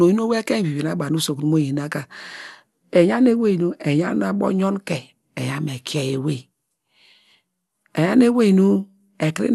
o, oyon owei eken vivio nu abo banu usokun yor mo yena ka eyan ewey nu eyaw nu abo yenke eyaw me kie ewey eyan ewey nu ekiri